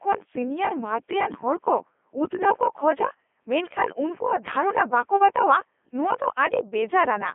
Senior ᱢᱟᱲᱛᱮᱭᱟᱱ ᱦᱚᱲ ᱠᱚ ᱩᱛᱱᱟᱹᱣ ᱠᱚ ᱠᱷᱚᱡᱟ ᱢᱮᱱᱠᱷᱟᱱ ᱩᱱᱠᱩᱣᱟᱜ ᱫᱷᱟᱨᱚᱱᱟ ᱵᱟᱠᱚ ᱵᱟᱛᱟᱣᱟ ᱱᱚᱶᱟ ᱫᱚ ᱟᱹᱰᱤ ᱵᱮᱡᱟᱨᱟᱱᱟᱜ ᱾